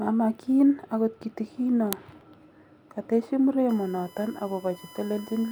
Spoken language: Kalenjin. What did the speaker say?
"Mamakiin akot kitikino ", katesyi Mremo noton akobo chetelelchin